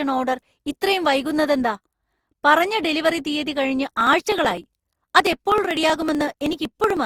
Order ഇത്രയും വൈകുന്നതെന്താ? പറഞ്ഞ ഡെലിവറി തീയതി കഴിഞ്ഞ് ആഴ്ചകളായി, അത് എപ്പോൾ റെഡിയാകുമെന്ന് എനിക്ക് ഇപ്പോഴും